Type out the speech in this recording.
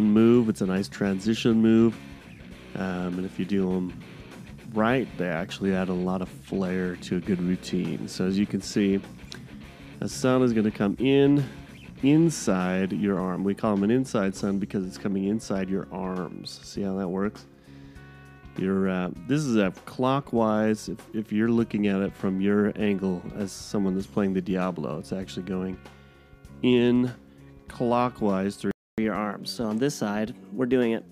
move. It's a nice transition move, um, and if you do them right, they actually add a lot of flair to a good routine. So as you can see, a sun is going to come in inside your arm. We call them an inside sun because it's coming inside your arms. See how that works? you're uh, this is a clockwise if, if you're looking at it from your angle as someone that's playing the diabolo it's actually going in clockwise through your arms so on this side we're doing it